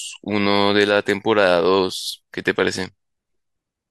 uno de la temporada 2. ¿Qué te parece?